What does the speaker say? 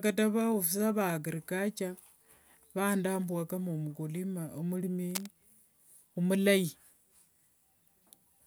kata vaofisa va agriculture vandambua nga omurimi omulai.